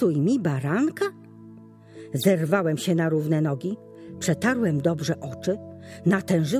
mi baranka? Zerwałem się na równe nogi, przetarłem dobrze oczy, natężyłem